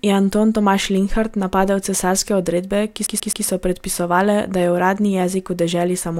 je Anton Tomaž Linhart napadel cesarske odredbe, ki so predpisovale, da je uradni jezik v deželi samo